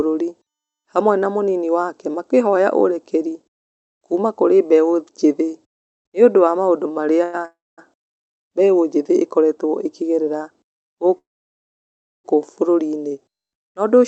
bũrũri, hamwe na mũnini wake makĩhoya ũrekeri kũma kũrĩ mbeũ njĩthĩ, nĩ ũndũ wa maũndũ marĩa mbeũ njĩthĩ ĩkoretwo ĩkĩgerera gũkũ bũrũri-inĩ, na ũndũ